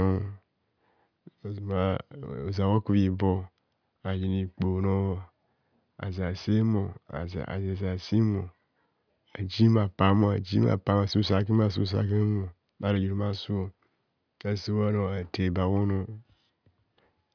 no, ozama oza hoku bhibo ayina ikpono aze asem az azezia asemo ajim apamo ajim apamo ase. Usa gwen ase usa gwen ara hirumasu ase bhonor ate babhonor